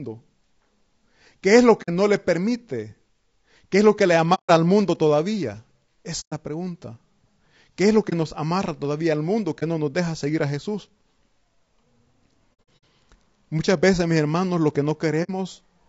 ¿Qué es lo que no le permite? ¿Qué es lo que le amarra al mundo todavía? Esa la pregunta. ¿Qué es lo que nos amarra todavía al mundo que no nos deja seguir a Jesús? Muchas veces, mis hermanos, lo que no queremos